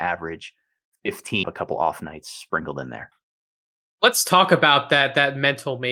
average 15 a couple off nights sprinkled in there? Let's talk about that that mental